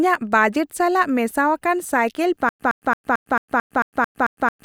ᱤᱧᱟᱹᱜ ᱵᱟᱡᱮᱴ ᱥᱟᱞᱟᱜ ᱢᱮᱥᱟᱣᱟᱠᱟᱱ ᱥᱟᱭᱠᱮᱞ